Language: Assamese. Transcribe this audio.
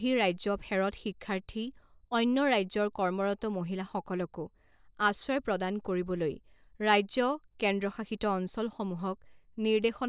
ৰাজ্যফেৰৎ শিক্ষাৰ্থী, অন্য ৰাজ্যৰ কৰ্মৰত মহিলাসকলকো আশ্ৰয় প্ৰদান কৰিবলৈ ৰাজ্য কেন্দ্ৰশাসিত অঞ্চলসমূহক নিৰ্দেশনা